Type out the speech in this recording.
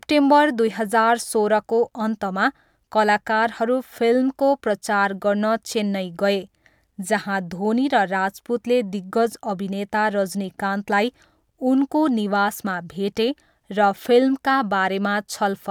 September दुई हजार सोह्रको अन्तमा, कलाकारहरू फिल्मको प्रचार गर्न चेन्नई गए जहाँ धोनी र राजपूतले दिग्गज अभिनेता रजनीकान्तलाई उनको निवासमा भेटे र फिल्मका बारेमा छलफल